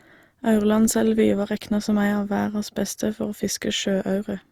Aurlandselvi var rekna som ei av verdas beste for å fiske sjøaure.